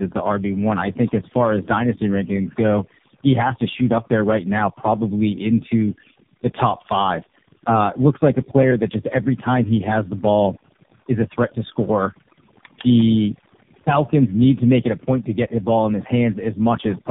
as the RB1. I think as far as dynasty rankings go, he has to shoot up there right now, probably into the top five. Uh, looks like a player that just every time he has the ball is a threat to score. The Falcons need to make it a point to get the ball in his hands as much as